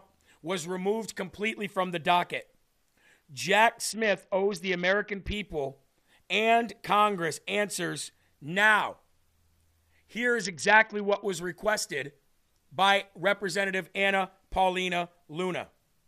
was removed completely from the docket. Jack Smith owes the American people and Congress answers now. Here is exactly what was requested by Representative Anna Paulina Luna.